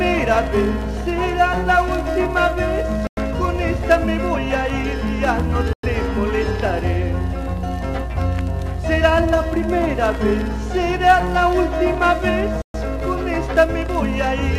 primera vez, será la última vez, con esta me voy a ir, ya no te molestaré. Será la primera vez, será la última vez, con esta me voy a ir,